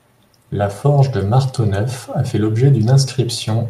La forge de Marteauneuf a fait l'objet d'une inscription